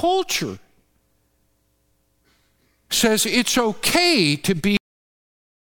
culture says it's okay to be